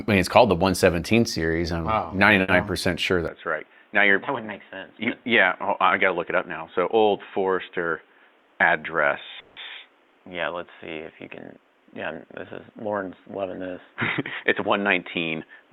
mean, it's called the 117 series. I'm 99% wow. sure that's right. Now you're that would make sense. You, yeah, oh, I got to look it up now. So Old Forester address. Yeah, let's see if you can. Yeah, this is Lauren's loving this. it's 119 West Main